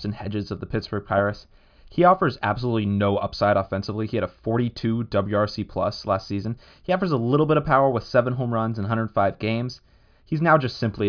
Hedges of the Pittsburgh Pirates. He offers absolutely no upside offensively. He had a 42 WRC plus last season. He offers a little bit of power with seven home runs in 105 games. He's now just simply